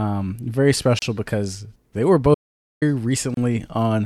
Um, very special because they were both recently on